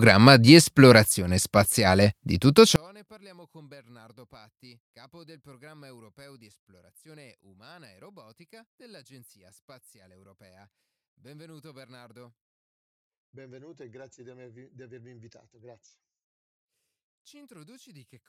programma di esplorazione spaziale. Di tutto ciò ne parliamo con Bernardo Patti, capo del programma europeo di esplorazione umana Aeroplana e Robotica dell'Agenzia Spaziale Europea. Benvenuto Bernardo. Benvenuto e grazie di avervi, di avermi invitato, grazie. Ci introduci di che